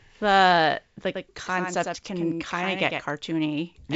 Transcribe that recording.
the the concept can kind of get cartoony, I yeah.